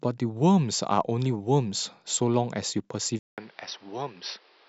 but the worms are only worms so long as you perceive them as worms